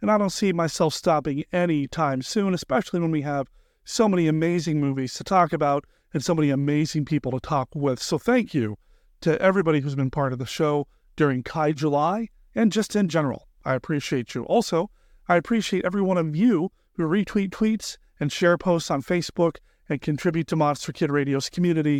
and I don't see myself stopping anytime soon, especially when we have so many amazing movies to talk about and so many amazing people to talk with. So thank you to everybody who's been part of the show during Kaijuly and just in general. I appreciate you. Also, I appreciate every one of you who retweet tweets and share posts on Facebook and contribute to Monster Kid Radio's community